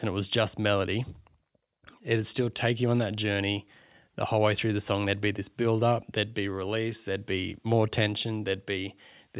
and it was just melody, it'd still take you on that journey the whole way through the song. There'd be this build up, there'd be release, there'd be more tension, there'd be